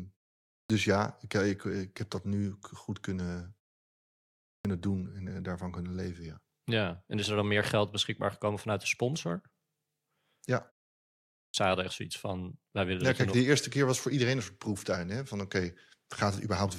dus ja, ik, ik, ik heb dat nu goed kunnen, kunnen doen en eh, daarvan kunnen leven, ja. Ja, en is er dan meer geld beschikbaar gekomen vanuit de sponsor? Ja. Dus zij hadden echt zoiets van, wij willen... Ja, kijk, de eerste keer was voor iedereen een soort proeftuin. Hè? Van oké, gaat het überhaupt